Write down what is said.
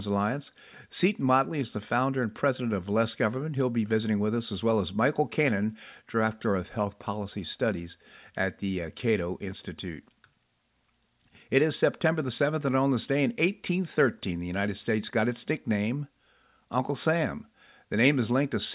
Alliance. Seton Motley is the founder and president of Less Government. He'll be visiting with us, as well as Michael Cannon, director of health policy studies at the uh, Cato Institute. It is September the 7th, and on this day in 1813, the United States got its nickname, Uncle Sam. The name is linked to